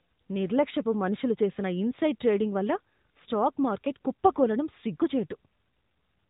నిర్లక్ష్యపు మనుషులు చేసిన ఇన్సైడ్ ట్రేడింగ్ వల్ల స్టాక్ మార్కెట్ కుప్పకూలడం సిగ్గుచేటు.